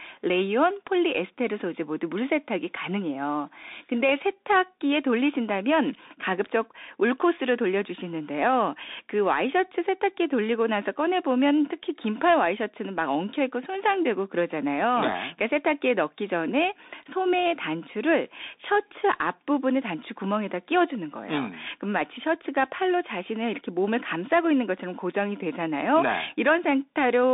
레이온, 폴리에스테르 소재 모두 물 세탁이 가능해요. 근데 세탁기에 돌리신다면 가급적 울코스로 돌려주시는데요. 그 와이셔츠 세탁기에 돌리고 나서 꺼내보면 특히 긴팔 와이셔츠는 막 엉켜있고 손상되고 그러잖아요. 네. 그러니까 세탁기에 넣기 전에 소매의 단추를 셔츠 앞부분의 단추 구멍에다 끼워주는 거예요. 음. 그럼 마치 셔츠가 팔로 자신을 이렇게 몸을 감싸고 있는 것처럼 고정이 되잖아요. 네. 이런 상태로